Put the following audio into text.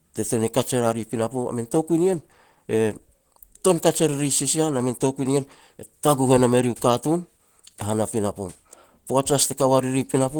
te tun ni kaj e ria ri pinapo, a min toukui nien e tuan kat e riri sisia na min toukui nien e taguh e nam e ri u katun i han a pinapo. Poaj has te ka wa riri pinapo,